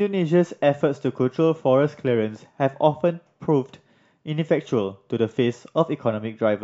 Indonesia's efforts to control forest clearance have often proved ineffectual to the face of economic